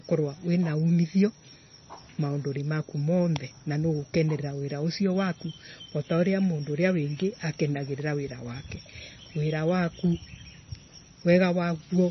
wina umithio maundurii maku monthe na nugukenerera wira ucio waku otauria mundu uria wingi akenagirira wira wake. Wira waku wega waguo